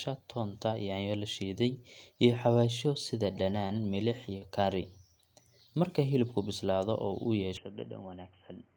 toonta, yaanyo la shiiday, iyo xawaashyo sida dhanaan, milix, iyo curry. Marka hilibku bislaado oo uu yeesho dhadhan wanaagsan,